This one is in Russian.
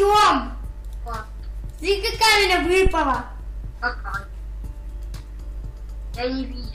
Артем! какая камень выпала? Пока. Я не вижу.